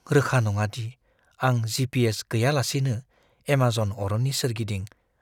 रोखा नङा दि आं जी.पी.एस. गैयालासेनो एमेज'न अरननि सोरगिदिं